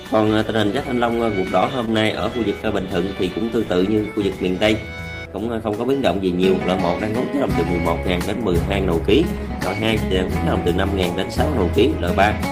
còn à, tình hình giá thanh long ruột à, đỏ hôm nay ở khu vực à, Bình Thuận thì cũng tương tự như khu vực miền Tây cũng không có biến động gì nhiều loại 1 đang hút giá đồng từ 11.000 đến 12.000 đầu ký loại 2 thì đang hút giá đồng từ 5.000 đến 6 đầu ký loại 3